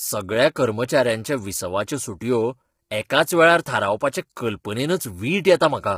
सगळ्या कर्मचाऱ्यांच्या विसवाच्यो सुटयो एकाच वेळार थारावपाचे कल्पनेनच वीट येता म्हाका.